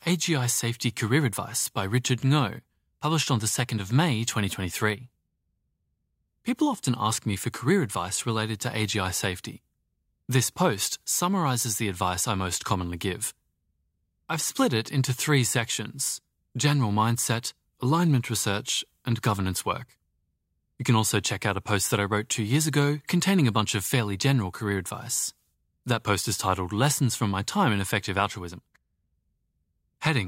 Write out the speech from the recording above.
AGI Safety Career Advice by Richard Ngo, published on the 2nd of May 2023. People often ask me for career advice related to AGI safety. This post summarizes the advice I most commonly give. I've split it into three sections general mindset, alignment research, and governance work. You can also check out a post that I wrote two years ago containing a bunch of fairly general career advice. That post is titled Lessons from My Time in Effective Altruism. Heading